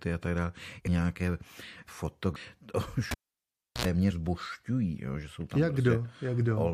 a tak dále. nějaké fotografie, to téměř zbušťují, jo, že jsou tam jak prostě do, jak do.